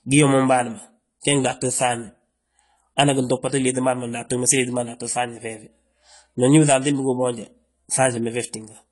gii womim bâan ma, ge gdaatu fŧafñe. Ana gintobotin gliitim bâan ma gdaatu, megesi gliitim bâan gdaatu fŧafñe fee fi. Ndu ubiiŧa antimbi gú uboonje, fŧafñe fembe feef tínga,